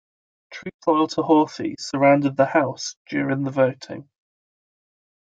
Troops loyal to Horthy surrounded the House during the voting.